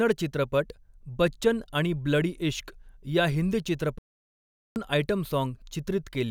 चित्रपट बच्चन आणि ब्लडी इश्क या हिंदी चित्रपटात दोन आयटम साँग चित्रित केली.